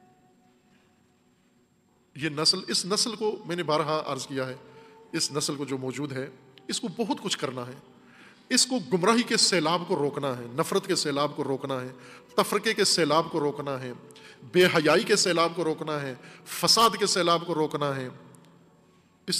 ये नस्ल इस नस्ल को मैंने बारहा अर्ज़ किया है इस नस्ल को जो मौजूद है इसको बहुत कुछ करना है इसको गुमराही के सैलाब को रोकना है नफ़रत के सैलाब को रोकना है तफरके के सैलाब को रोकना है बेहयाई के सैलाब को रोकना है फसाद के सैलाब को रोकना है इस